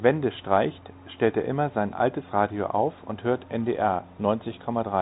Wände streicht, stellt er immer sein altes Radio auf und hört NDR neunzig Komma drei.